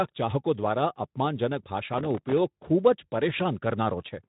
ચાહકો દ્વારા અપમાનજનક ભાષાનો ઉપયોગ ખૂબ જ પરેશાન કરનારો છે.